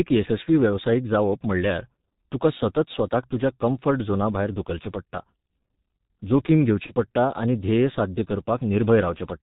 एक येसस्वी वेवसायीक जावप म्हणल्यार, तुका सतत स्वताक तुज्या कम्फर्ट झोनाभायर धुकलचें पडटा, जोखीम घेवची पडटा आनी ध्येय साध्य करपाक निर्भय रावचें पडटा.